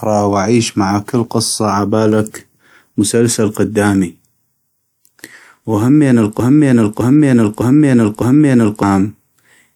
اقرأ وعيش مع كل قصة عبالك مسلسل قدامي ، وهمين القصص عام